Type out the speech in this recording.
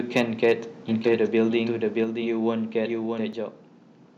can't get into the building you won't get that job